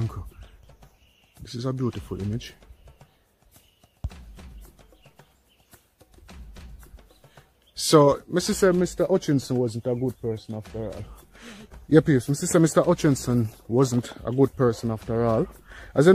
junk rope. This is a beautiful image. So, Mrs. and Mr. Hutchinson wasn't a good person after all. Yep, please. Mrs. and Mr. Hutchinson wasn't a good person after all. As you